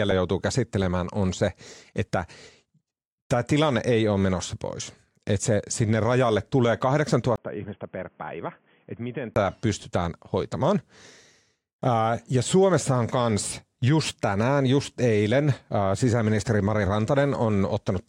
joutuu käsittelemään on se, että tämä tilanne ei ole menossa pois. Että se sinne rajalle tulee 8000 ihmistä per päivä, että miten tämä pystytään hoitamaan – Ää, ja Suomessahan kans just tänään, just eilen, ää, sisäministeri Mari Rantanen on ottanut